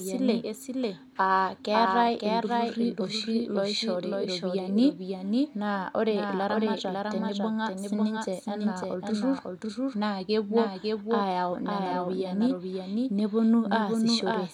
iropiyiani esili, keetae iltururi oshi oishooyo iropiyiani. naa ore ilaramatak teneibung'a sii ninche anaa olturur naa kepuo aayau nena ropiyiani nepuonu